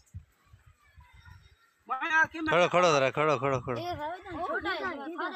खड़ो तो खड़ो जरा खड़ो खड़ो खड़ो